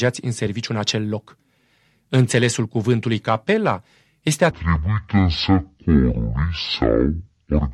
în serviciu în acel loc. Înțelesul cuvântului capela este atribuit însă corului sau